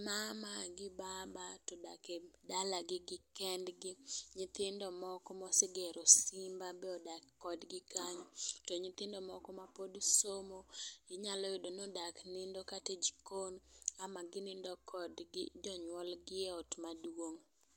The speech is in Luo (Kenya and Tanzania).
mama gi baba todak e dalagi gi kendgi. Nyithindo moko mosegero simba bodak kodgi kanyo, to nyithindo moko mapod somo inyalo yudo ni odak nindo kata e jikon ama ginindo kod jonyuol gi e ot maduong'.